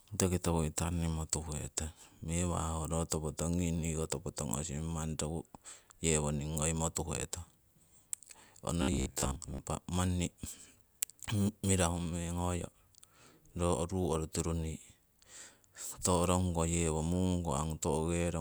roki toku itanimo tuhetong mewa ho ro topo tongin niko topo tongosing manni toku yewoning ngoimo tuhetong. Onohitong impa manni mirahu meng hoyo ruu oru tiru nii torongu ko yewo, mungo ko ro angu to'kerongu